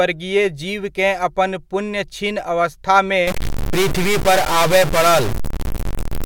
स्वर्गीय जीवकेँ अपन पुण्य क्षीण अवस्थामे पृथ्वीपर आबय पड़ल।